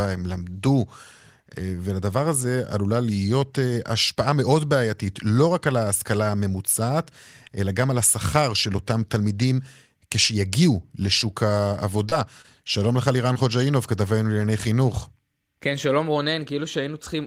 הם למדו אה, ולדבר הזה עלולה להיות אה, השפעה מאוד בעייתית, לא רק על ההשכלה הממוצעת, אלא גם על השכר של אותם תלמידים כשיגיעו לשוק העבודה. שלום לך לירן חוג'אינוב, כתבנו לענייני חינוך. כן, שלום רונן, כאילו שהיינו צריכים